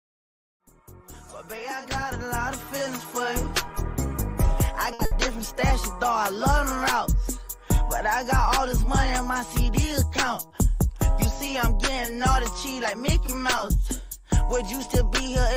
But babe, I got a lot of feelings for you. I got different stashes though. I love them routes. But I got all this money in my CD account. You see, I'm getting all the cheese like Mickey Mouse. Would you still be here